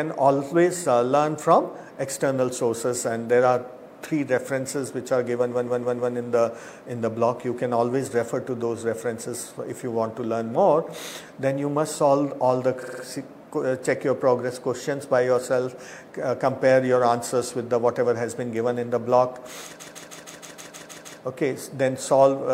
always uh, learn from external sources and there are three references which are given in the, in the block. You can always refer to those references if you want to learn more. Then you must solve all the uh, check your progress questions by yourself, uh, compare your answers with the whatever has been given in the block. Okay, then solve